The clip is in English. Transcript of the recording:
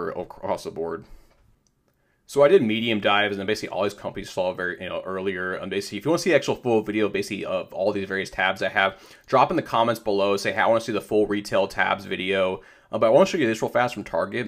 across the board. So I did medium dives, and basically all these companies saw very you know earlier. And basically, if you want to see the actual full video, basically of all these various tabs I have, drop in the comments below. Say, hey, I want to see the full retail tabs video. Uh, but I want to show you this real fast from Target.